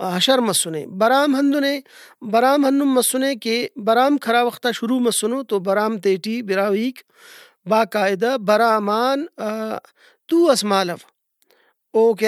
اشرمسُنے۔ برام ہندنے برام ہندن مسُنے کہ برامک ہرا وختا شروع مسُنو تو برامتے ٹی براہوئیک باقاعدہ برام آن تُو ئس مالو او کہ